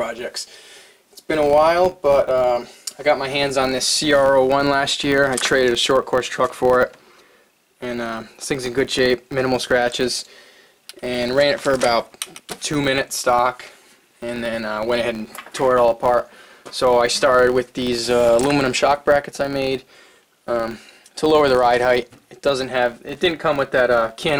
projects. It's been a while, but um, I got my hands on this CR01 last year. I traded a short course truck for it, and uh, this thing's in good shape, minimal scratches, and ran it for about two minutes stock, and then uh, went ahead and tore it all apart. So I started with these uh, aluminum shock brackets I made um, to lower the ride height. It doesn't have, it didn't come with that uh,